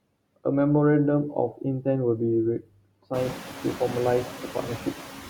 a memorandum of intent will be resigned to formalise the partnerships